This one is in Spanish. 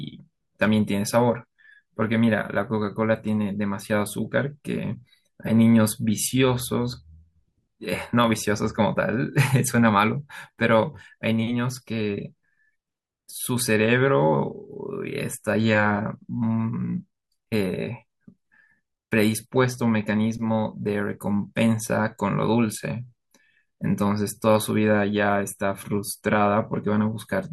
también tiene sabor. Porque mira, la Coca-Cola tiene demasiado azúcar que hay niños viciosos eh, no viciosos como tal, suena malo, pero hay niños que su cerebro uy, está ya mm, eh, predispuesto a un mecanismo de recompensa con lo dulce. Entonces toda su vida ya está frustrada porque van a buscar